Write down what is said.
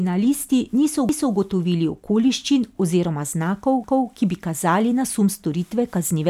Kriminalisti niso ugotovili okoliščin oziroma znakov, ki bi kazali na sum storitve kaznivega